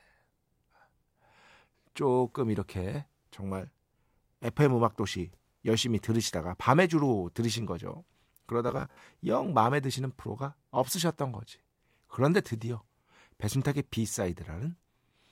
조금 이렇게 정말 FM 음악 도시 열심히 들으시다가 밤에 주로 들으신 거죠. 그러다가 영 마음에 드시는 프로가 없으셨던 거지. 그런데 드디어 배순탁의 비사이드라는